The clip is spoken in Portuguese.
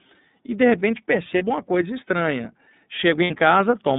e de repente percebo uma coisa estranha. Chego em casa, tomo